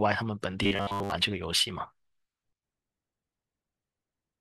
外，他们本地人会玩这个游戏吗？